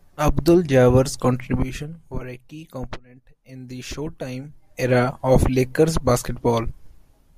Abdul-Jabbar's contributions were a key component in the "Showtime" era of Lakers basketball.